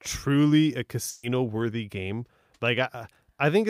truly a casino worthy game? Like I I think